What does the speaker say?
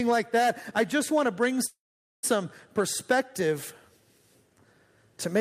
like that. I just want to bring some perspective to